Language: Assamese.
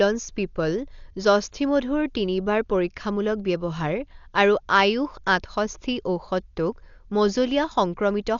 গুলঞ্চ পিপল, জষ্ঠিমধুৰ তিনিবাৰ পৰীক্ষামূলক ব্যৱহাৰ আৰু আয়ুষ আঠষষ্ঠি ঔষধটোক মঁজলীয়া সংক্ৰমিতসকলৰ